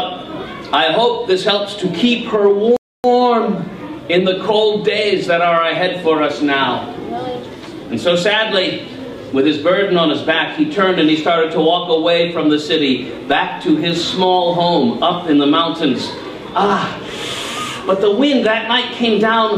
thought, I hope this helps to keep her warm in the cold days that are ahead for us now. And so sadly, with his burden on his back, he turned and he started to walk away from the city, back to his small home up in the mountains. Ah, but the wind that night came down